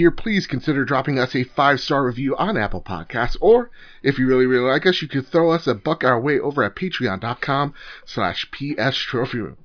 hear, please consider dropping us a five star review on Apple Podcasts, or if you really, really like us, you could throw us a buck our way over at patreon.com slash PS Trophy Room.